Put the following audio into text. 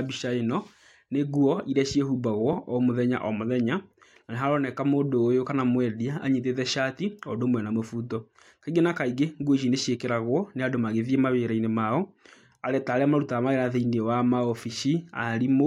mbica ĩno nĩ nguo iria ciĩhumbagwo o mũthenya o mũthenya, na nĩ haroneka mũndũ ũyũ kana mwendia anyitĩte cati o ũndũ ũmwe na mũbuto, Kaingĩ na kaingĩ, nguo ici nĩ ciĩkĩragwo nĩ andũ magĩthiĩ mawĩra mao, ta arĩa marutaga mawĩra thĩiniĩ wa maobici, arimũ,